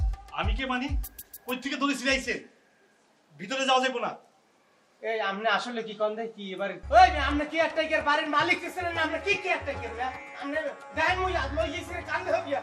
আমি কে মানি কই থেকে দড়ি ছিড়াইছেন ভিতরে যাওয়া যাবে না এই আপনি আসলে কি কন দেয় কি এবার ওই না আমরা কেয়ারটেকার বাড়ির মালিক ছিলেন না আমরা কি কেয়ারটেকার না আমরা দেখেন মুই লই গিয়েছিলেন কান্দে হবিয়া